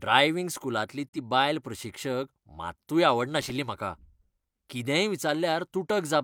Driving स्कुलांतली बायल प्रशिक्षक मात्तूय आवडनाशिल्ली म्हाका. कितेंय विचाल्ल्यार तुटक जाप